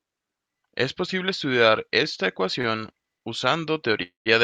Es posible estudiar esta ecuación usando teoría de